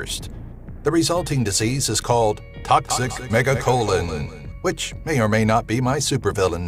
The resulting disease is called toxic, toxic megacolon. megacolon which may or may not be my supervillain